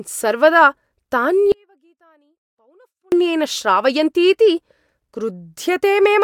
सर्वदा तान्येव पौनःपुन्येन श्रावयन्तीति क्रुद्ध्यते मे